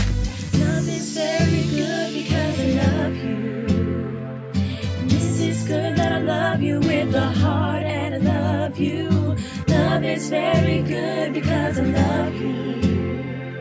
Love is very good because I love you. This is good that I love you with a heart and I love you. Love is very good because I love you.